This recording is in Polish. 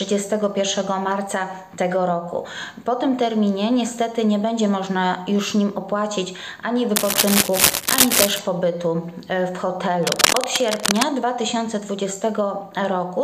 31 marca tego roku. Po tym terminie niestety nie będzie można już nim opłacić ani wypoczynku, ani też pobytu e, w hotelu. Od sierpnia 2020 roku